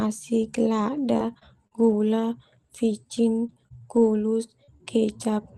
Masik, lada, gula, dicin, kulus, Kecap,